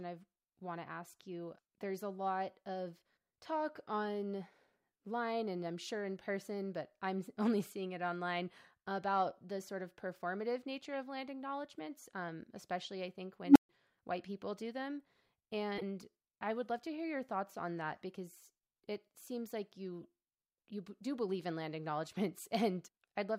I want to ask you. There's a lot of talk on online and I'm sure in person, but I'm only seeing it online about the sort of performative nature of land acknowledgements, um, especially I think white people do them. And I would love to hear your thoughts on that because it seems like you you b- do believe in land acknowledgements, and I'd love